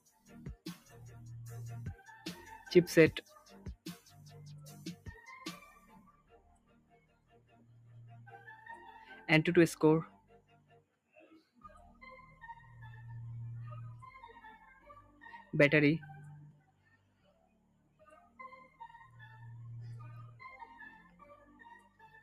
chipset AnTuTu score battery